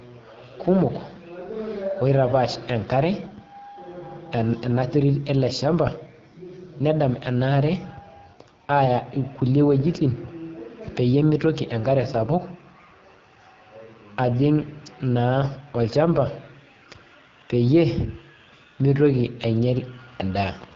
kumok, oitapaash enkare, ena terit ele shamba, nedam enaare aya inkulie wojiting, peyie mitoki enkare sapuk, ajing' naa olchamba, peyie, mitoki ainyel endaa.